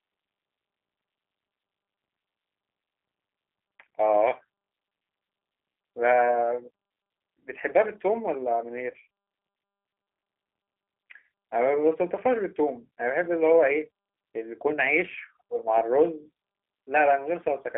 آه ب- بتحبها بالثوم ولا من غير؟ أنا ما بستلطفهاش بالثوم انا بحب اللي هو ايه اللي يكون عيش ومع الرز لا لا من غير صلصه